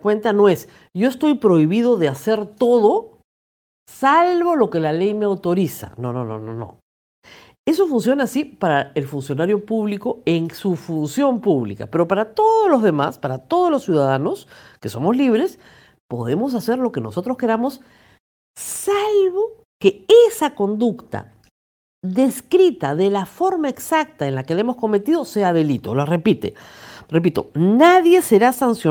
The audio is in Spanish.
cuenta? No es yo estoy prohibido de hacer todo, salvo lo que la ley me autoriza. No, no, no, no, no. Eso funciona así para el funcionario público en su función pública, pero para todos los demás, para todos los ciudadanos que somos libres, podemos hacer lo que nosotros queramos, salvo que esa conducta descrita de la forma exacta en la que la hemos cometido sea delito. Lo repite. Repito, nadie será